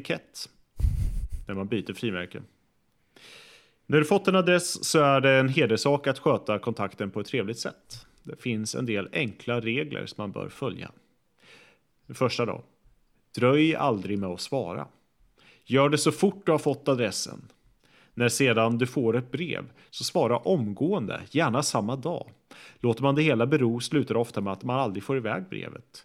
etikett. När man byter frimärke. När du fått en adress så är det en hederssak att sköta kontakten på ett trevligt sätt. Det finns en del enkla regler som man bör följa. Den första då. Dröj aldrig med att svara. Gör det så fort du har fått adressen. När sedan du får ett brev, så svara omgående, gärna samma dag. Låter man det hela bero slutar det ofta med att man aldrig får iväg brevet.